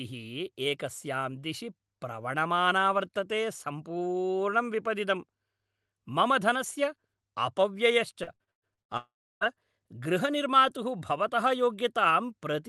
एकस्यां दिशि प्रवणमाना वर्तते सम्पूर्णं विपदिदं, मम धनस्य अपव्ययश्च, गृहनिर्मातुः भवतः योग्यतां